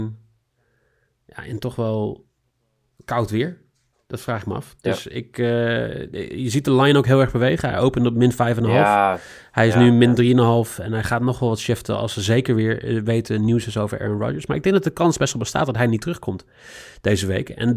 ja, in toch wel koud weer? Dat vraag ik me af. Dus ik, je ziet de line ook heel erg bewegen. Hij opende op min 5,5. hij is nu min 3,5. En hij gaat nog wel wat shiften als ze zeker weer weten nieuws is over Aaron Rodgers. Maar ik denk dat de kans best wel bestaat dat hij niet terugkomt deze week. En